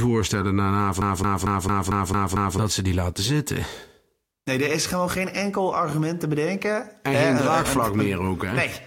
voorstellen, na dat ze die laten zitten. Nee, er is gewoon geen enkel argument te bedenken. En geen eh, draagvlak meer ook, hè? Nee,